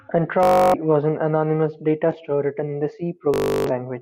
Entropy was an anonymous data store written in the C programming language.